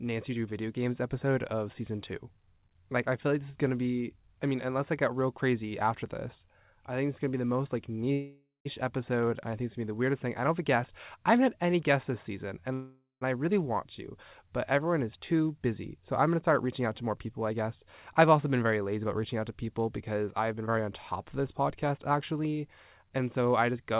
Nancy Drew video games episode of season two like I feel like this is gonna be. I mean, unless I got real crazy after this, I think it's gonna be the most like niche episode. I think it's gonna be the weirdest thing. I don't have a guest. I haven't had any guests this season, and I really want to, but everyone is too busy. So I'm gonna start reaching out to more people. I guess I've also been very lazy about reaching out to people because I've been very on top of this podcast actually. And so I just go